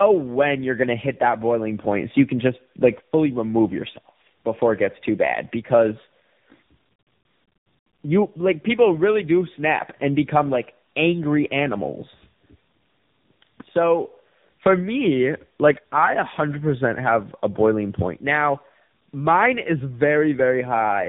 when you're going to hit that boiling point so you can just like fully remove yourself before it gets too bad because you like people really do snap and become like angry animals. So for me, like I 100% have a boiling point. Now, mine is very very high.